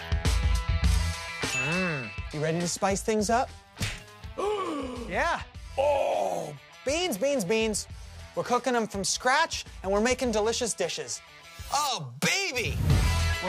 Mmm. You ready to spice things up? yeah. Oh! Beans, beans, beans. We're cooking them from scratch and we're making delicious dishes. Oh, baby!